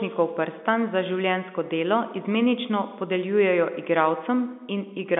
Borštnikov prstan za življenjsko delo izmenično podeljujejo igralcem in